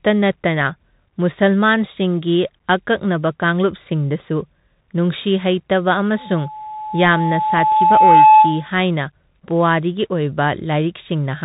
ꯅꯠꯇꯅ ꯃꯨꯁꯜꯃꯥꯟꯁꯤꯡꯒꯤ ꯑꯀꯛꯅꯕ ꯀꯥꯡꯂꯨꯞꯁꯤꯡꯗꯁꯨ ꯅꯨꯡꯁꯤꯍꯩꯇꯕ ꯑꯃꯁꯨꯡ ꯌꯥꯝꯅ ꯁꯥꯊꯤꯕ ꯑꯣꯏꯈꯤ ꯍꯥꯏꯅ ꯄꯨꯋꯥꯔꯤꯒꯤ ꯑꯣꯏꯕ ꯂꯥꯏꯔꯤꯛꯁꯤꯡꯅ